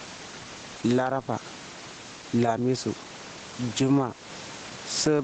laraba, lamisu, jumma, subdu,